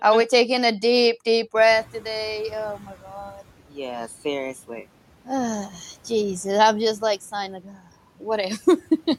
Are we taking a deep, deep breath today? Oh my God. Yeah, seriously. Jesus. I'm just like sighing, like, ah, whatever.